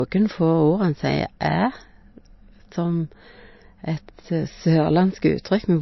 få ord, han sier e som et sørlandsk uttrykk, vi